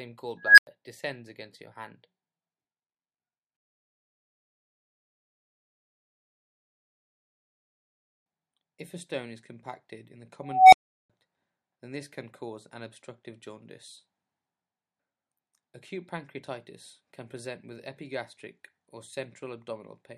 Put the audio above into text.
gallbladder descends against your hand. If a stone is compacted in the common duct, then this can cause an obstructive jaundice. Acute pancreatitis can present with epigastric or central abdominal pain